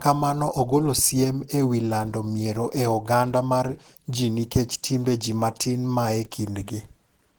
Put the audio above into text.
kamano ogolo siem e wi lando miero e oganda mar ji nikech timbe ji matin ma e kindgi.